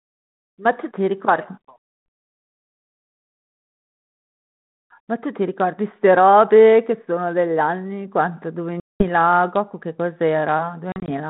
ma tu ti ricordi? Ma tu ti ricordi ste robe che sono degli anni, quanto? 2000? Goku che cos'era? 2000?